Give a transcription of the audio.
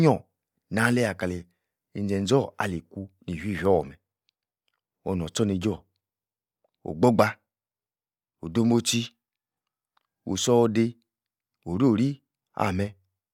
onyionh. nani-leiba kali inzen-zor ali kui ni-ifi fior meh-onor-tchorneijor ogoborgbah odemotsi osodei orori ah-meh